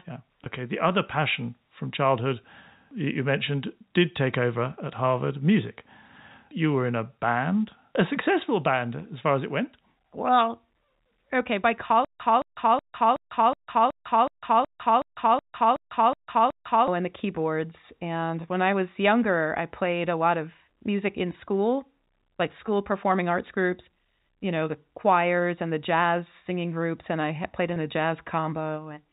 Yeah. Okay. The other passion from childhood you mentioned did take over at Harvard music you were in a band, a successful band as far as it went. Well, okay, by college and the keyboards. And when I was younger, I played a lot of music in school, like school performing arts groups, you know, the choirs and the jazz singing groups. And I played in a jazz combo. And